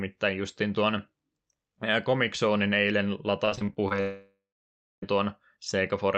nimittäin justin tuon Comic eilen latasin puhelimelleni tuon Sega